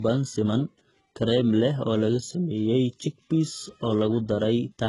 siman, kareem leh oo laga sameeyay chickpeas oo lagu daray